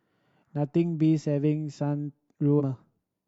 nothing beats having Shan Rui summer